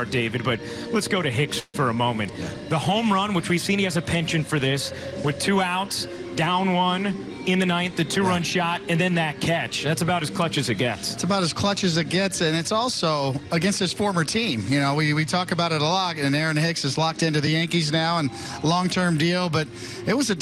David, but let's go to Hicks for a moment. The home run, which we've seen he has a penchant for this, with two outs, down one, in the ninth, the two-run yeah. shot, and then that catch. That's about as clutch as it gets. It's about as clutch as it gets, and it's also against his former team. You know, we, we talk about it a lot, and Aaron Hicks is locked into the Yankees now and long-term deal, but it was a